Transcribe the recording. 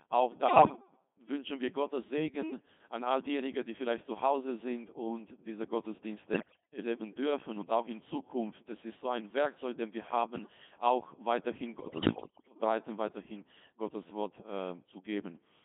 auch da wünschen wir Gottes Segen an all diejenigen, die vielleicht zu Hause sind und diese Gottesdienste erleben dürfen und auch in Zukunft. Es ist so ein Werkzeug, den wir haben, auch weiterhin Gottes Wort zu verbreiten, weiterhin Gottes Wort äh, zu geben.